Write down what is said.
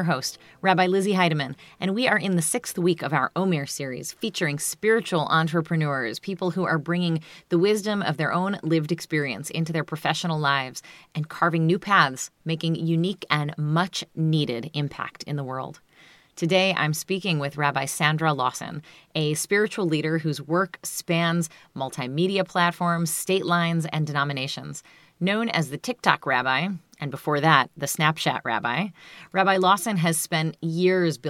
host, Rabbi Lizzi Heydemann, and we are in the sixth week of our Omer series featuring spiritual entrepreneurs, people who are bringing the wisdom of their own lived experience into their professional lives and carving new paths, making unique and much needed impact in the world. Today, I'm speaking with Rabbi Sandra Lawson, a spiritual leader whose work spans multimedia platforms, state lines, and denominations. Known as the TikTok rabbi, and before that, the Snapchat rabbi, Rabbi Lawson has spent years